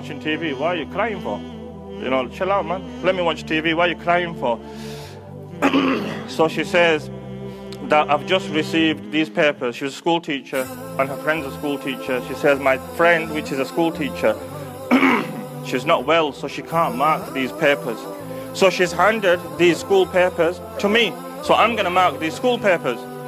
watching TV, why are you crying for? You know, chill out, man. Let me watch TV, why are you crying for? so she says that I've just received these papers. She was a school teacher, and her friend's a school teacher. She says, My friend, which is a school teacher, She's not well, so she can't mark these papers. So she's handed these school papers to me. So I'm going to mark these school papers.